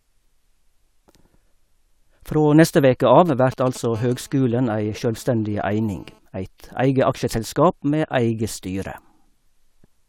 Frå neste veke av vert altså høgskulen ei sjølvstendig eining, eit eige aksjeselskap med eige styre.